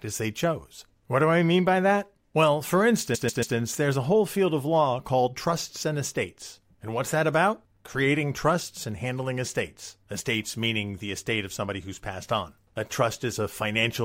they chose. What do I mean by that? Well, for instance, there's a whole field of law called trusts and estates. And what's that about? Creating trusts and handling estates. Estates meaning the estate of somebody who's passed on. A trust is a financial